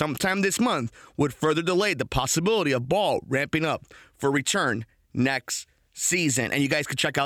sometime this month would further delay the possibility of Ball ramping up for return next season. And you guys can check